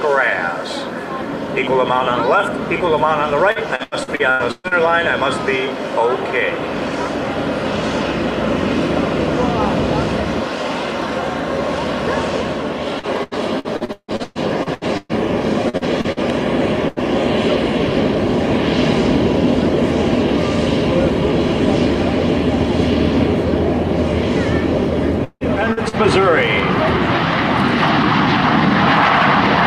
grass. Equal amount on the left, equal amount on the right. I must be on the center line. I must be okay. Missouri.